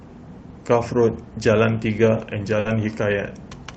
Cuff Road Jalan Tiga and Jalan Hikayat